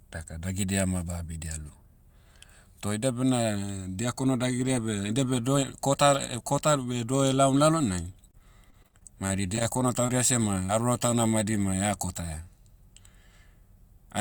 daka dagidia ma ba'abidia lou. Toh idia bena, diakono dagidia beh idia beh doh- kota- kota beh doh elaom lalonai, ma hari diakono taudia seh ma haroro tauna madi ma eha kotaia.